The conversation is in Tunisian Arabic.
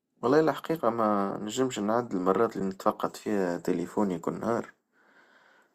والله الحقيقة ما نجمش نعد المرات اللي نتفقط فيها تيليفوني كل نهار،